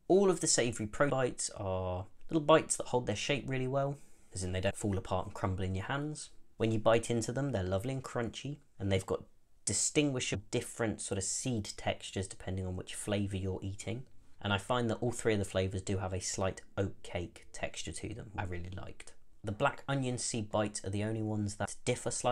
All of the savory protein bites are little bites that hold their shape really well, as in they don't fall apart and crumble in your hands. When you bite into them, they're lovely and crunchy, and they've got distinguishable different sort of seed textures depending on which flavour you're eating. And I find that all three of the flavours do have a slight oatcake texture to them, I really liked. The black onion seed bites are the only ones that differ slightly